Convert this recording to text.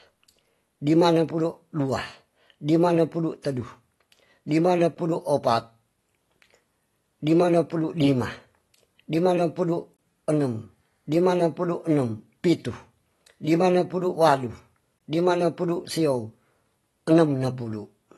Dima-dimana pudo dua dimana pudo tedu dimana pudo epat dimana pudo dima dimana pudo enung dimana pudo enung pitu dimana pudo wadu dimana pudo siou enem nepudu